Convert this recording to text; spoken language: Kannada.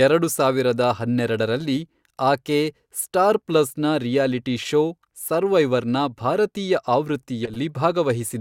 ಎರಡು ಸಾವಿರದ ಹನ್ನೆರಡರಲ್ಲಿ, ಆಕೆ ಸ್ಟಾರ್ ಪ್ಲಸ್ನ ರಿಯಾಲಿಟಿ ಷೋ ಸರ್ವೈವರ್ನ ಭಾರತೀಯ ಆವೃತ್ತಿಯಲ್ಲಿ ಭಾಗವಹಿಸಿದರು.